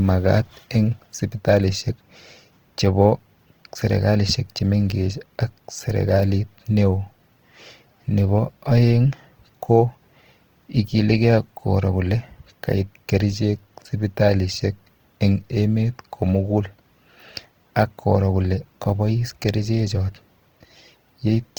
nemakat eng sipitalishek chebo serikalishek chemengech ak serikalit neo nebo oeng ko igilike koro kole kaip kerchek sipitalishek eng emet komukul ak koro kole kabois kerchek choto yeityo